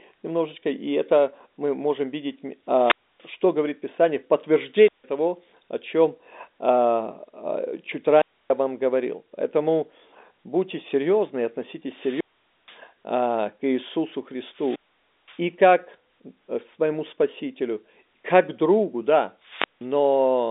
немножечко, и это мы можем видеть, что говорит Писание в подтверждение того, о чем а, а, чуть вам говорил. Поэтому будьте серьезны, относитесь к Иисусу Христу и как э, своему Спасителю, как другу, да, но